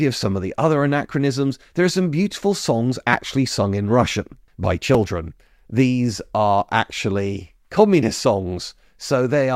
of some of the other anachronisms, there are some beautiful songs actually sung in Russian by children. These are actually communist songs, so they